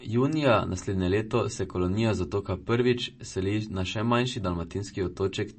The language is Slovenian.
Junija naslednje leto se kolonija z otoka Prvić seli na še manjši dalmatinski otoček,